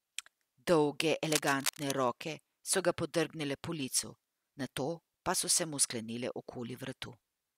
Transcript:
Dolge, elegantne roke so ga podrgnile po licu, nato pa so se mu sklenile okoli vratu.